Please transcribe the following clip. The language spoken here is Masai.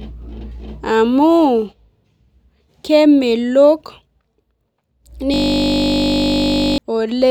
amu kemelok oleng'.